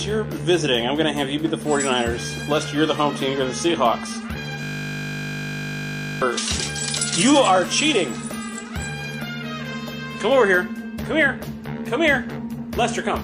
you're visiting, I'm going to have you be the 49ers, lest you're the home team, you're the Seahawks. first, you are cheating. Come over here. Come here. Come here. Lester, come.